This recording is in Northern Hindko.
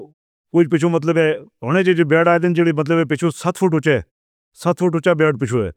کُجھ پِچھُو مطلب ہوۓ چ جے بےڑ آۓدین جیلی مطلب پِچھُو سَت فُٹ اُچّ، سَت فُٹ اُچّا بےڑ پِچھُو ہے۔